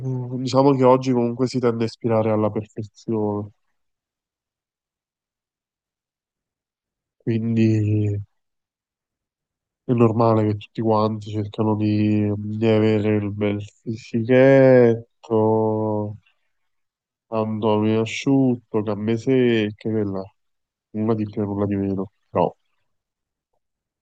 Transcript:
eh, diciamo che oggi comunque si tende a ispirare alla perfezione. Quindi È normale che tutti quanti cercano di, di avere il bel fisichetto, abdomen asciutto, gambe secche, quella. Nulla di più, nulla di meno. Però